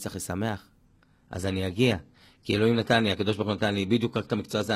צריך לשמח, אז אני אגיע. כי אלוהים נתן לי, הקדוש ברוך הוא נתן לי בדיוק רק את המקצוע הזה,